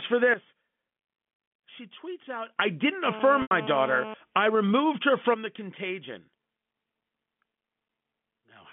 for this. She tweets out, I didn't affirm my daughter. I removed her from the contagion. Now,